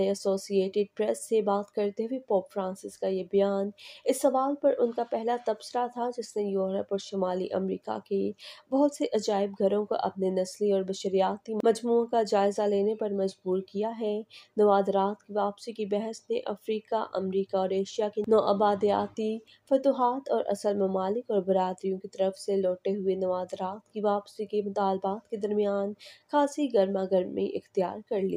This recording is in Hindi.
एसोसिएटेड प्रेस से बात करते हुए पोप फ्रांसिस का ये बयान इस सवाल पर उनका पहला तबसरा था जिसने यूरोप और शुमाली अमरीका के बहुत से अजायब घरों को अपने नस्ली और बशरियाती मजमू का जायज़ा लेने पर मजबूर किया है नवादरात की वापसी की बहस ने अफ्रीका अमरीका और एशिया की आबादियाती फतहत और असल ममालिक और बरा यात्रियों की तरफ से लौटे हुए नवाज रात की वापसी के मुतालबात के दरमियान खासी गर्मा गर्मी इख्तियार कर ली